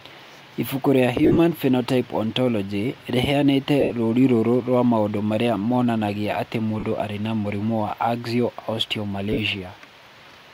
Ibuku rĩa Human Phenotype Ontology rĩheanĩte rũũri rũrũ rwa maũndũ marĩa monanagia atĩ mũndũ arĩ na mũrimũ wa Axial osteomalacia.